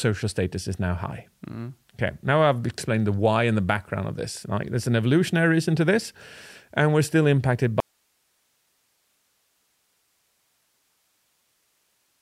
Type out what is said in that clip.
social status is now high. Mm. Okay, now I've explained the why and the background of this. Like, there's an evolutionary reason to this, and we're still impacted by